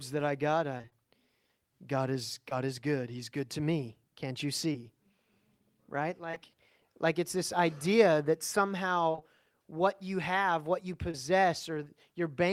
that I got? I, God is God is good. He's good to me. Can't you see? Right? Like like it's this idea that somehow what you have, what you possess, or your bank